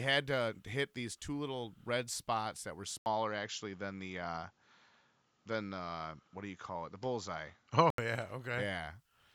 had to hit these two little red spots that were smaller actually than the uh, than uh, what do you call it? The bullseye. Oh yeah, okay. Yeah.